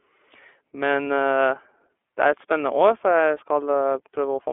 Men det er et spennende år, for jeg skal p prøve å få